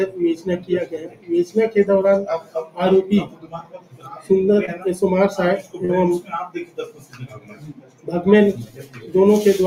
विवेचना किया गया विवेचना के दौरान आरोपी सुंदर सुमार साहब एवं भगमेन दोनों के